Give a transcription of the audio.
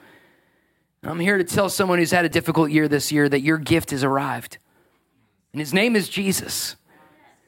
I'm here to tell someone who's had a difficult year this year that your gift has arrived. And his name is Jesus.